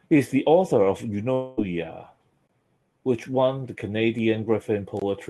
He is the author of "Eunoia", which won the Canadian Griffin Poetry